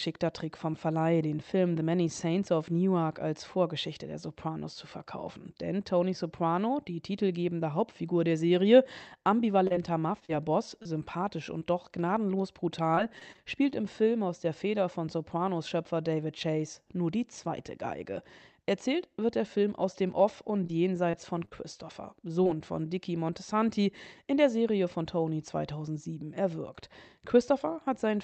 geschickter Trick vom Verleih, den Film The Many Saints of Newark als Vorgeschichte der Sopranos zu verkaufen. Denn Tony Soprano, die titelgebende Hauptfigur der Serie, ambivalenter Mafia-Boss, sympathisch und doch gnadenlos brutal, spielt im Film aus der Feder von Sopranos-Schöpfer David Chase nur die zweite Geige. Erzählt wird der Film aus dem Off und jenseits von Christopher, Sohn von Dicky Montesanti, in der Serie von Tony 2007 erwürgt. Christopher hat seinen